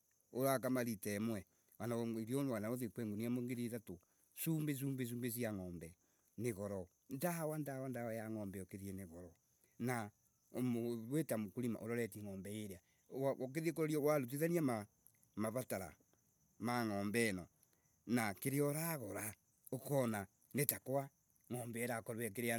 urakama lita imwe, wana irio nwa ithie kwi ngunia imwe ngiri ithatu, sumbi, sumbi, sumbi sia ng’ombe ni ghoro. Dawa, dawa, dawa ya ng’ombe ukithii ni ya ghoro na, wita mukulina uroretie ng’ombe iria. Ukithii kuroria warutania mavatara ma ng’ombe ino na kiria uragura, ukona nitako ng’ombe irakorwa ikiria